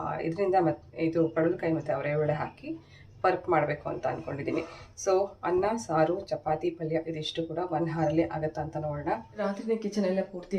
ಇದರಿಂದ ಮತ್ತು ಇದು ಪಡಲುಕಾಯಿ ಮತ್ತು ಅವರೇ ಒಳ್ಳೆ ಹಾಕಿ ವರ್ಕ್ ಮಾಡಬೇಕು ಅಂತ ಅಂದ್ಕೊಂಡಿದ್ದೀನಿ ಸೊ ಅನ್ನ ಸಾರು ಚಪಾತಿ ಪಲ್ಯ ಇದಿಷ್ಟು ಕೂಡ ಒನ್ ಹಾರಲ್ಲಿ ಆಗುತ್ತಾ ಅಂತ ನೋಡೋಣ ರಾತ್ರಿನೇ ಕಿಚನ್ ಎಲ್ಲ ಪೂರ್ತಿಯಾಗಿ